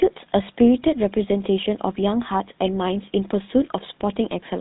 a spirited representation of young hearts and minds in pursuit of sporting